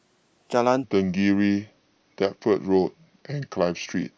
Jalan Tenggiri Deptford Road and Clive Street